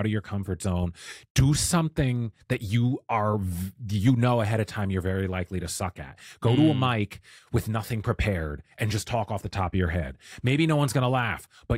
of your comfort zone do something that you are you know ahead of time you're very likely to suck at go mm. to a mm. mic with nothing prepared and just talk off the top of your head maybe no one's going to laugh but